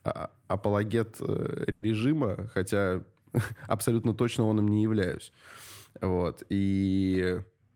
а, апологет э, режима, хотя абсолютно точно он им не являюсь. Вот. И